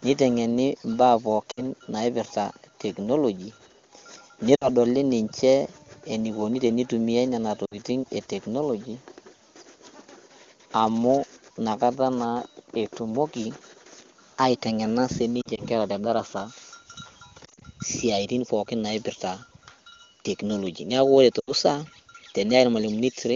niteng'eni imbaa pookin naipirrta technology nitodoli ninche enikoni tenituimiae nena tokiting e technology amu inakata naa etumoki aiteng'ena sininche inkera te darasa isiaitin pookin naipirrta technology niaku ore torusa teneyai irmalimuni